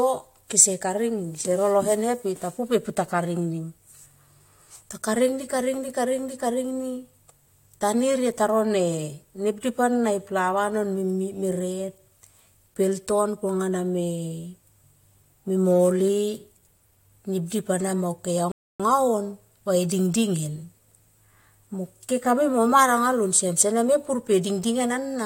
kese karing ni se ro lohen he pe ta pu pe ta karings ni. Ta karing ni karing ni karing ni, karing ni karing ni. Tanir taro ne nepdip ana e plava non me ret pelton konga na me mole nep dip ana ma ok aumga on. Sene mepur pe e ding dingen ana